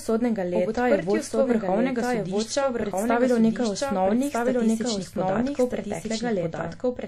Ob odprtju sodnega leta je vodstvo vrhovnega sodišča predstavilo nekaj osnovnih statističnih podatkov